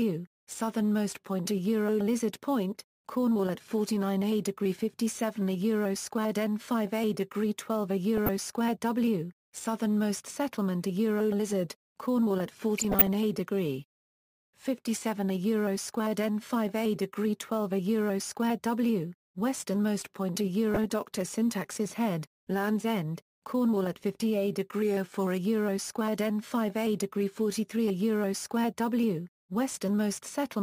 W, southernmost point a euro Lizard Point, Cornwall at 49 A degree 57 a euro squared N5 A degree 12 a euro squared W, southernmost settlement a euro Lizard, Cornwall at 49 A degree 57 a euro squared N5 a degree 12 a euro squared W, westernmost point a euro Dr. Syntax's Head, Land's End, Cornwall at 50 a degree 04 a euro squared N5 a degree 43 a euro squared W, westernmost settlement